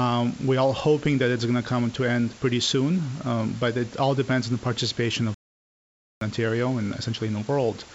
Um, we're all hoping that it's going to come to end pretty soon, um, but it all depends on the participation of in Ontario and essentially in the world